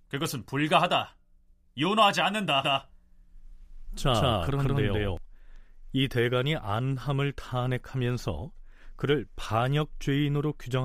그것은 불가하다. 연호하지 않는다. 자, 그런데요. 이 대간이 안함을 탄핵하면서 그를 반역죄인으로 규정한